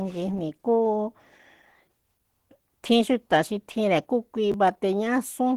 nanguijni kú tjin xuta xi tjinre ku kui bateñasun